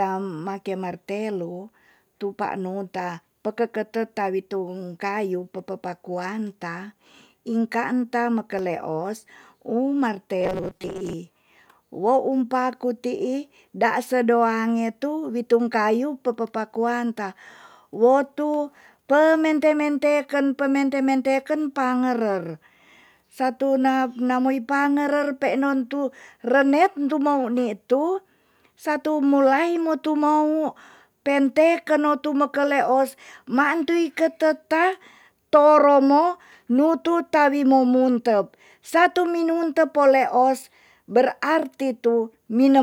ta make martelu tu pa nu ta pekeketan witun kayu pepepakuanta inka enta make leos um martelu ti'i. wo um paku ti'i daak sedoange tu witun kayu pepepakuata wo tu pemente menteken pementek meteken pangerer satu na- namoi pangerer peenon tu renep rumau ni tu satu mulai mo tumou penteken no meke leos ma antui kete tak toro mo nutu tawi mo muntep. satu minumtep po leos berarti tu nine